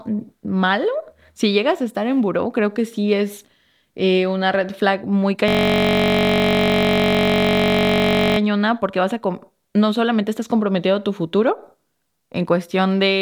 malo, si llegas a estar en buró, creo que sí es eh, una red flag muy cañona porque vas a, no solamente estás comprometido a tu futuro, en cuestión